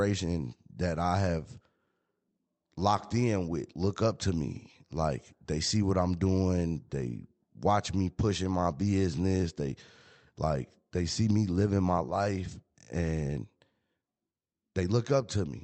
generation that I have locked in with look up to me. Like, they see what I'm doing. They watch me pushing my business. They, like, they see me living my life and they look up to me.